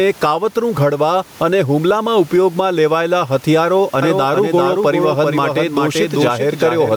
કાવતરું ઘડવા અને હુમલામાં ઉપયોગમાં લેવાયેલા હથિયારો અને દારૂગોળો પરિવહન માટે દોષિત જાહેર કર્યો